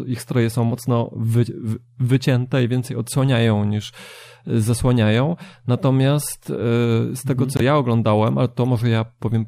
ich stroje są mocno wy, wycięte i więcej odsłaniają niż e, zasłaniają. Natomiast e, z tego, mhm. co ja oglądałem, ale to może ja powiem